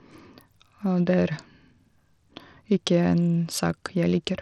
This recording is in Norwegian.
Og det er ikke en sak jeg liker.